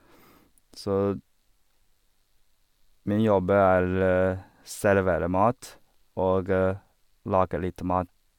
Så min jobb er servere mat og lage litt mat